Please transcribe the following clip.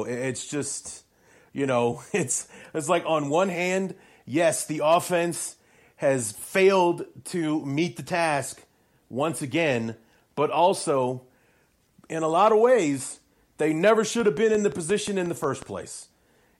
it's just you know it's it's like on one hand, yes, the offense has failed to meet the task once again, but also in a lot of ways they never should have been in the position in the first place